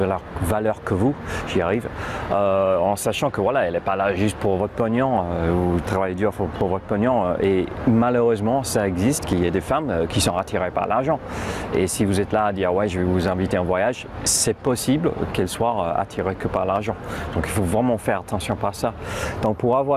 que vous, j'y arrive, euh, en sachant que voilà, elle n'est pas là juste pour votre pognon, ou euh, vous travaillez dur pour, pour votre pognon, euh, et malheureusement ça existe qu'il y ait des femmes qui sont attirées par l'argent. Et si vous êtes là à dire ouais, je vais vous inviter en voyage, c'est possible qu'elle soit euh, attirée que par l'argent. Donc il faut vraiment faire attention par ça. Donc pour avoir